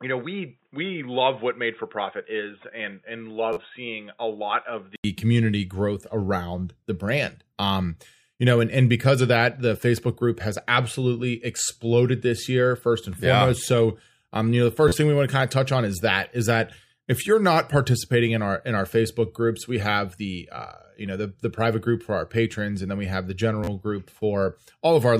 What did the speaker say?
you know we we love what made for profit is and and love seeing a lot of the community growth around the brand um you know and and because of that the facebook group has absolutely exploded this year first and foremost yeah. so um you know the first thing we want to kind of touch on is that is that if you're not participating in our in our facebook groups we have the uh you know the the private group for our patrons and then we have the general group for all of our